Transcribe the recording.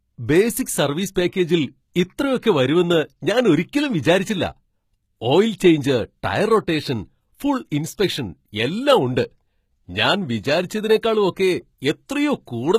Basic service പാക്കേജിൽ ഇത്രയൊക്കെ വരും എന്ന് ഞാൻ ഒരിക്കലും വിചാരിച്ചില്ല. Oil change, tyre rotation, full inspection എല്ലാം ഉണ്ട്! ഞാൻ വിചാരിച്ചതിനെക്കാളും ഒക്കെ എത്രയോ കൂടുതലാണ്